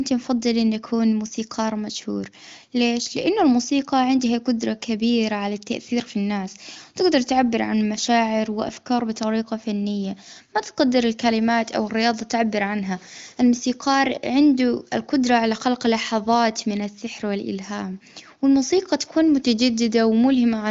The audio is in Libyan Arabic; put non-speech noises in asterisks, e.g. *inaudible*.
ان هانكون موسيقار، *hesitation* لأن